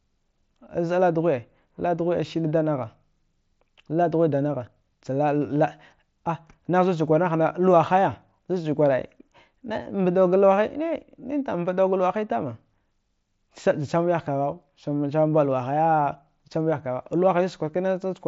zɗa laɗ dughuɗe laɗ dughuɗe sine danagha laɗ dughuɗe dangha chalaɗ a nahnazucha kwar nahana luwa haya zuchakwar ai ni nintam mbaɗdauga luwahai tama dachama wiyah kaghau chama chamambaɗ luwa haya chama wiyah kagha luwahaizucha kwarkana zuchakwar